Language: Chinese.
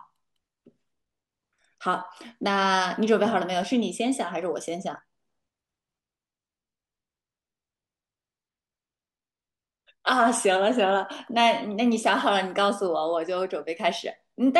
好，那你准备好了没有？是你先想还是我先想啊？行了行了，那那你想好了，你告诉我，我就准备开始。嗯，但